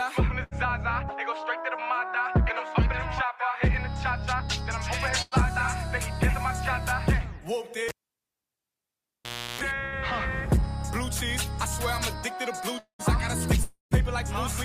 Open the zaza, it go straight to the mata. Then I'm open the chopper, hitting the cha cha. Then I'm open his lata, then he dancing my chata. Whoop blue cheese. I swear I'm addicted to blue I gotta stick paper like blue sleep.